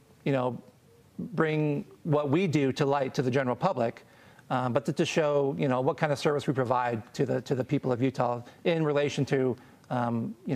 you know bring what we do to light to the general public, um, but to, to, show you know what kind of service we provide to the to the people of Utah in relation to um, you